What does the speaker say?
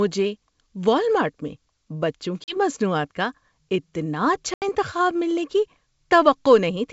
مجھے والمارٹ میں بچوں کی مصنوعات کا اتنا اچھا انتخاب ملنے کی توقع نہیں